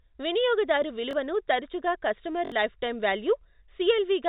వినియోగదారు విలువను తరచుగా customer lifetime value, CLV